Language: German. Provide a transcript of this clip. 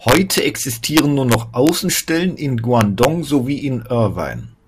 Heute existieren nur noch Außenstellen in Guangdong sowie in Irvine.